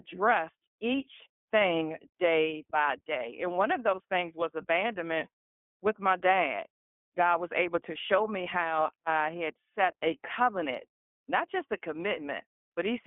addressed each thing day by day. And one of those things was abandonment with my dad. God was able to show me how I had set a covenant, not just a commitment, but he